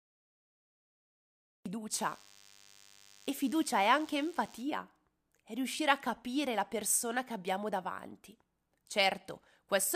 fiducia e fiducia è anche empatia, è riuscire a capire la persona che abbiamo davanti. Certo, questo